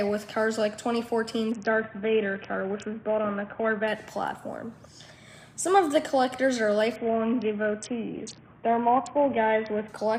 with cars like 2014's Darth Vader car, which was built on a Corvette platform. Some of the collectors are lifelong devotees. There are multiple guys with